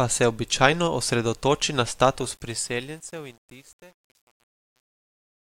pa se običajno osredotoči na status priseljencev in tiste, ki so v državi nezakonito,